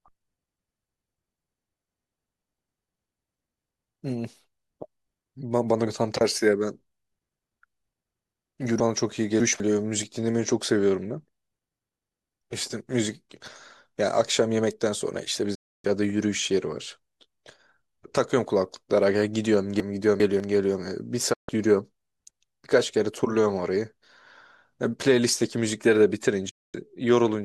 Hı. Ben, bana tam tersi ya ben. Yürüyüş bana çok iyi geliyor. Müzik dinlemeyi çok seviyorum ben. İşte müzik ya akşam yemekten sonra işte bizim aşağıda yürüyüş yeri var. Takıyorum kulaklıklara ya gidiyorum geliyorum gidiyorum geliyorum. E, Bir saat yürüyorum. Birkaç kere turluyorum orayı. E, Playlist'teki müzikleri de bitirince yorulunca